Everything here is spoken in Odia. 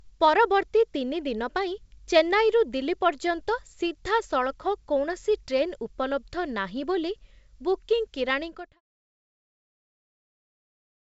ପରବର୍ତ୍ତୀ ତିନି ଦିନ ପାଇଁ ଚେନ୍ନାଇରୁ ଦିଲ୍ଲୀ ପର୍ଯ୍ୟନ୍ତ ସିଧାସଳଖ କୌଣସି ଟ୍ରେନ୍ ଉପଲବ୍ଧ ନାହିଁ ବୋଲି ବୁକିଂ କିରାଣୀଙ୍କ ଠାରୁ ଶୁଣି ମୁଁ ଆଶ୍ଚର୍ଯ୍ୟ ହୋଇଯାଇଥିଲି।